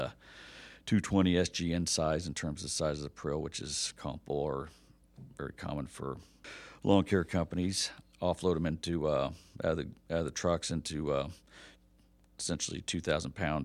to 220 SGN size in terms of size of the prill, which is comparable or very common for lawn care companies. Offload them into uh, out, of the, out of the trucks into uh, essentially 2,000 pound